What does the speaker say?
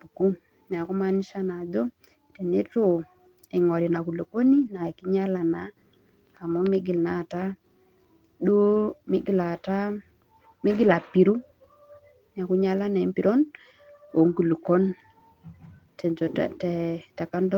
apuku neeku imaanisha naa ajo tenetu eing'ori ina kulukwoni naa kinyala naa amu miigil naa aata duo, miigil aata, miigil apiru. Neeku inyala naa empiron oo nkulukwon tekando